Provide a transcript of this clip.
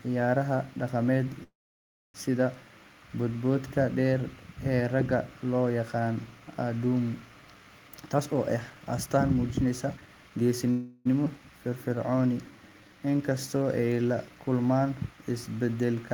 ciyaaraha dhaqameed sida boodboodka dheer ee ragga loo yaqaan adumu, taas oo ah astaan muujinaysa geesinimo firfircooni. Inkastoo ay la kulmaan isbeddelka